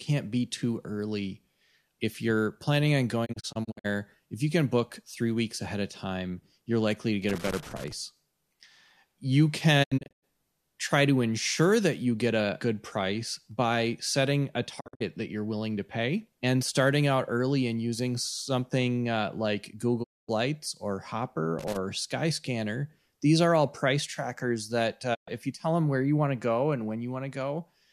can't be too early. If you're planning on going somewhere, if you can book three weeks ahead of time, you're likely to get a better price. You can try to ensure that you get a good price by setting a target that you're willing to pay and starting out early and using something uh, like Google Flights or Hopper or Skyscanner these are all price trackers that uh, if you tell them where you want to go and when you want to go